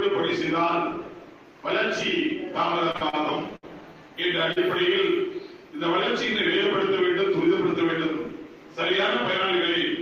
வளர்ச்சி தாமதமாகும் என்ற அடிப்படையில் இந்த வளர்ச்சியினை வேறுபடுத்த வேண்டும் துரிதப்படுத்த வேண்டும் சரியான பயனாளிகளை